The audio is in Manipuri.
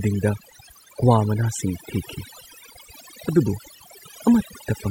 ꯈꯨꯗꯤꯡꯗ ꯀ꯭ꯋꯥ ꯃꯅꯥꯁꯤꯡ ꯊꯤꯈꯤ ꯑꯗꯨꯕꯨ ꯑꯃꯠꯇ